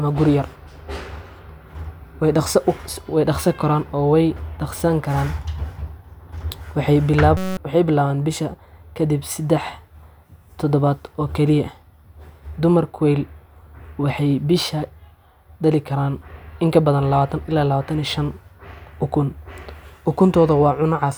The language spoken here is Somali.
ama guri yar leh. Way Dhakhso U Koraan oo Way Dhakhsadaan U DhexlayaanWaxay bilaabaan dhasha kaddib lix toddobaad oo kaliya! Dumarka quail-ka waxay bishiiba dhali karaan in ka badan ukun. Ukuntooda Waa Cunto